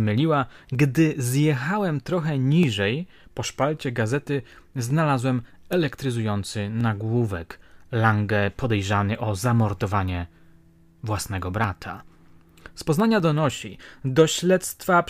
zmyliła, gdy zjechałem trochę niżej, po szpalcie gazety znalazłem elektryzujący nagłówek. Lange podejrzany o zamordowanie własnego brata. Z Poznania donosi, do śledztwa